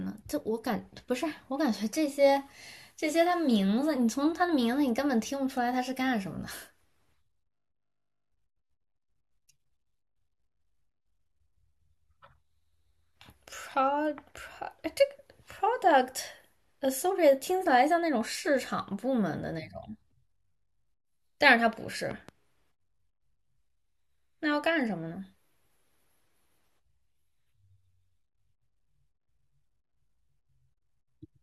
呐，这我感不是，我感觉这些这些他名字，你从他的名字你根本听不出来他是干什么的。Pro pro 哎这个 product associate 听起来像那种市场部门的那种，但是他不是，那要干什么呢？